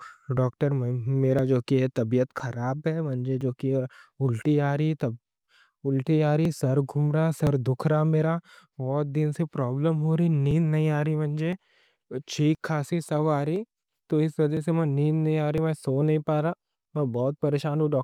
میرا طبیعت خراب ہے، مجھے الٹی آری، الٹی آری، سر گھمرا، سر دکھرا۔ میرا بہت دن سے پرابلم ہو رہی، نین نہیں آری، مجھے چھیک، خاسی، سو آری۔ تو اس لئے سے نین نہیں آری، میں سو نہیں پا رہا، میں بہت پریشان ہوں